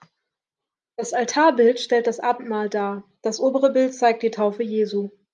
Das Altarbild stellt das Abendmahl dar, das obere Bild zeigt die Taufe Jesu.